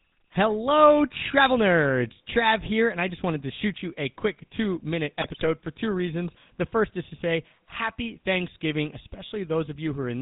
Hello, travel nerds! Trav here, and I just wanted to shoot you a quick two minute episode for two reasons. The first is to say happy Thanksgiving, especially those of you who are in